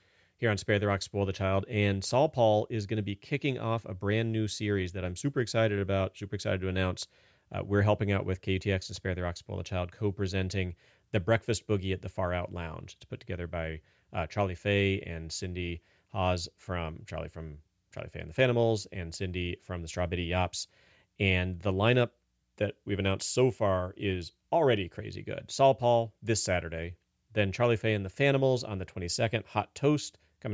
here on Spare the Rock, Spoil the Child. And Saul Paul is going to be kicking off a brand new series that I'm super excited about, super excited to announce. Uh, we're helping out with KUTX and Spare the Rock, Spoil the Child, co presenting The Breakfast Boogie at the Far Out Lounge. It's put together by uh, Charlie Fay and Cindy Hawes from Charlie from Charlie Fay and the Fanimals and Cindy from the Strawberry Yops. And the lineup that we've announced so far is already crazy good. Saul Paul this Saturday, then Charlie Fay and the Fanimals on the 22nd, Hot Toast coming